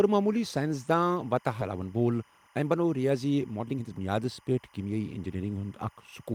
معموٗلی ساینس دان، وَتہٕ چَلاون وول، أمۍ بَنوو رِیٲضی ماڈلِنٛگ ہِنٛدِس بُنیادس پٮ۪ٹھ کیٖمیٲیی اِنٛجیٖنیٚرِنٛگ ہُنٛد اَکھ